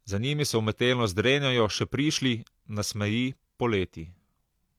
Za njimi se umetelno zdrenjajo še prišli, nasmeji, poleti.